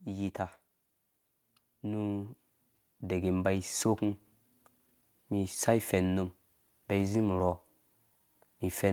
iyita nu deke mba sokũ mi sai fɛnnum mba zi mi fennum